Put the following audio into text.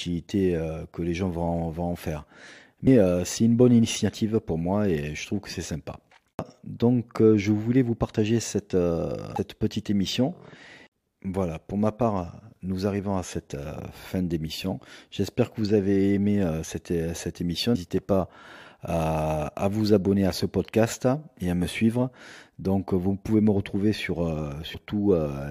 l'utilité euh, que les gens vont, vont en faire. Mais euh, c'est une bonne initiative pour moi et je trouve que c'est sympa. Donc, je voulais vous partager cette, cette petite émission. Voilà, pour ma part, nous arrivons à cette euh, fin d'émission. J'espère que vous avez aimé euh, euh, cette, émission. N'hésitez pas à, vous abonner à ce podcast et à me suivre. Donc, vous pouvez me retrouver sur, sur tous